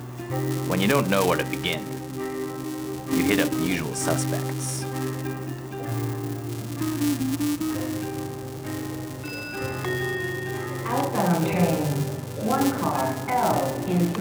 When you don't know where to begin, you hit up the usual suspects. Outbound trains. One car L in